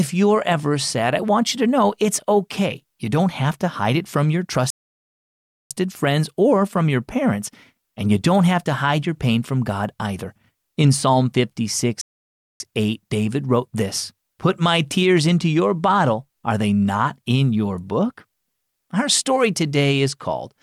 if you're ever sad, I want you to know it's okay. You don't have to hide it from your trusted friends or from your parents. And you don't have to hide your pain from God either. In Psalm 56 8, David wrote this Put my tears into your bottle. Are they not in your book? Our story today is called